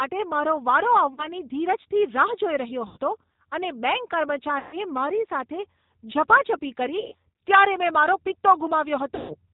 માટે મારો વારો આવવાની ધીરજથી રાહ જોઈ રહ્યો હતો અને બેંક કર્મચારીએ મારી સાથે ઝપાઝપી કરી, ત્યારે મેં મારો પિત્તો ગુમાવ્યો હતો.